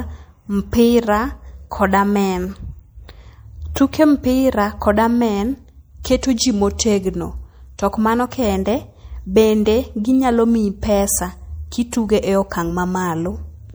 mpira kod amen. Tuke mpira kod amen keto jii motegno. Tok mano kende, bende ginyalo miyi pesa kituge e okang' mamalo.